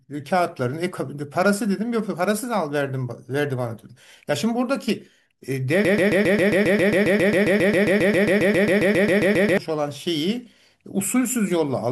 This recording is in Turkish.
e, kağıtlarını, e, kabinde parası dedim. Yok parasız al verdim ba- verdi bana dedi. Ya şimdi buradaki e, devlet alınmış olan şeyi usulsüz yolla